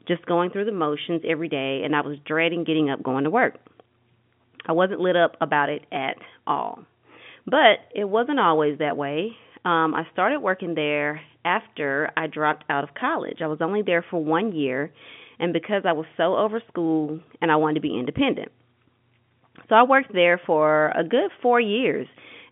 just going through the motions every day, and I was dreading getting up going to work. I wasn't lit up about it at all. But it wasn't always that way. Um, I started working there after I dropped out of college. I was only there for one year, and because I was so over school and I wanted to be independent. So I worked there for a good four years,